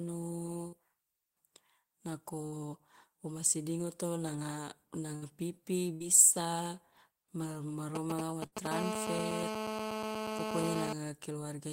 nako wo masi dingoto nanga nanga pipi bisa ma- maromanga wa tranfer pokonya nanga keluarga